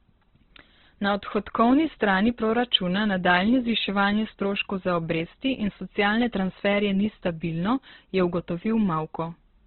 Na odhodkovni strani proračuna nadaljnje zviševanje stroškov za obresti in socialne transferje ni stabilno, je ugotovil Mavko.